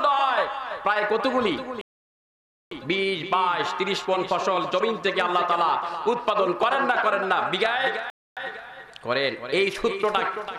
হয় প্রায় কতগুলি বিশ বাইশ তিরিশ পন ফসল জমিন থেকে আল্লাহ তালা উৎপাদন করেন না করেন না বিঘায় করেন এই সূত্রটা